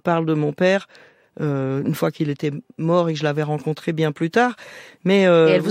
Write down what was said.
parle de mon père. Euh, une fois qu'il était mort et que je l'avais rencontré bien plus tard. Mais euh,